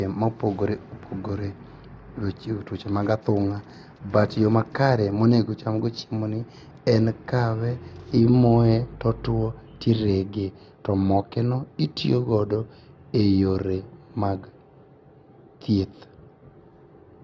mopogoreopogore ,tuoche mag athung'a yoo makare monego ochamgo chiemoni en kawe timoye totuo tirege tomokeno itiyogodo e yore mag thieth